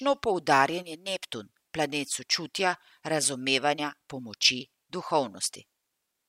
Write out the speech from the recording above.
poudarjen je Neptun, planet sočutja, razumevanja, pomoči, duhovnosti.